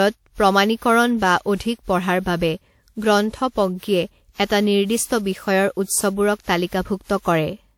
বাহিৰত প্ৰমাণীকৰণ বা অধিক পঢ়াৰ বাবে গ্ৰন্থপজ্ঞীয়ে এটা নিৰ্দিষ্ট বিষয়ৰ উৎসবোৰক তালিকাভুক্ত কৰে